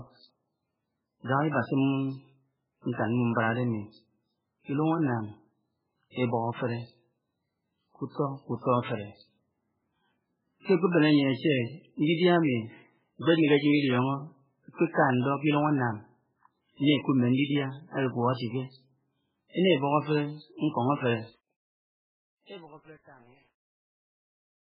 Iḋah Iḃah śe ḿmo nĺikán nḃad àdemi, lĺung ańnańg, ebok afele, kuto kuto afele kékpebene aȳén áché, Ńdidiá aḿi eǩpeneke ejem ilioño, ékpéka ńdó ke llúng ańnańg, eńakúd ḿmé ńlidía égwé eṫiké, éna ébok àfeĺe ńkoń áfele, ébok afele atama llim,